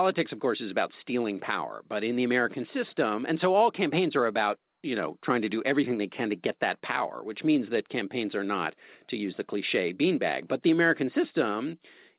Politics, of course, is about stealing power, but in the American system, and so all campaigns are about you know, trying to do everything they can to get that power, which means that campaigns are not, to use the cliche, beanbag. But the American system